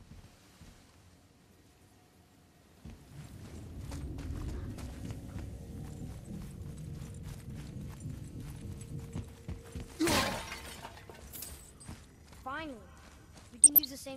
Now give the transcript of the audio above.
Finally. We can use the same